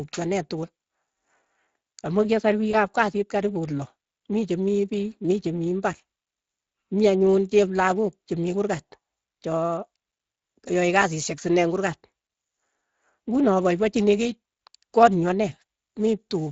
chu ane tukul, amu kyasar piik ap kasi karipu lo, mi chemii piy. mi chemii imbar, mi anyun cheplagok che mii kuurkat, cho yae kasishek sine ing kuurkat, ng'uno apaipachini kiy koot nyu ane, mii tukuk